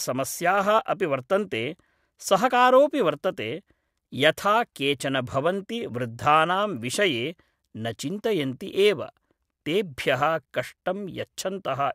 समस्याः अपि वर्तन्ते सहकारोऽपि वर्तते यथा केचन भवन्ति वृद्धानां विषये न चिन्तयन्ति एव तेभ्यः कष्टं यच्छन्तः